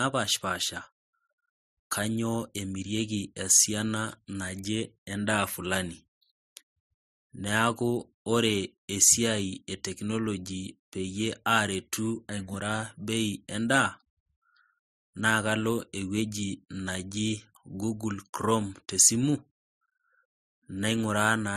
napaashpaasha kainyoo emirieki esiana naje endaa fulani, neaku ore esiai e teknoloji enaiko pee aretu aing'uraa bei endaa naa kalo ewueji naji Google Chrome te esimu naing'uraa naa